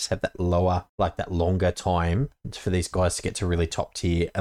just have that lower like that longer time for these guys to get to really top tier,